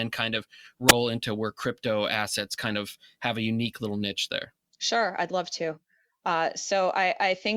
then kind of roll into where crypto assets kind of have a unique little niche there sure i'd love to uh, so I, I think